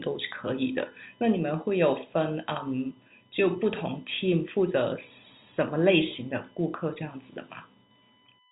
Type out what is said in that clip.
都是可以的。那你们会有分嗯就不同 team 负责什么类型的顾客这样子的吗？